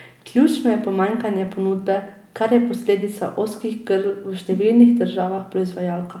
Ključno je pomanjkanje ponudbe, kar je posledica ozkih grl v številnih državah proizvajalkah.